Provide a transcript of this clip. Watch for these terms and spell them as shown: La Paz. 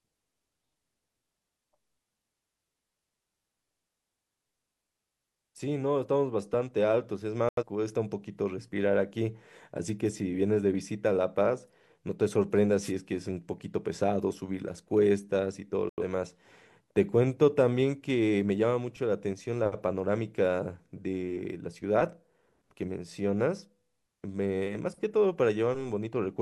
Sí, no, estamos bastante altos, es más, cuesta un poquito respirar aquí, así que si vienes de visita a La Paz, no te sorprendas si es que es un poquito pesado subir las cuestas y todo lo demás. Te cuento también que me llama mucho la atención la panorámica de la ciudad que mencionas, me- más que todo para llevarme un bonito